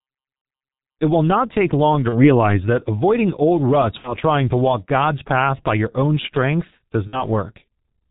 It will not take long to realize that avoiding old ruts trying to walk God's path by your own strength does work.